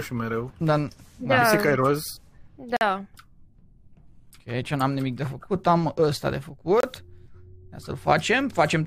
roșu mereu. Da. Da. Pisica e roz. Da. Ok, aici n-am nimic de făcut. Am ăsta de făcut. Ia să-l facem. Facem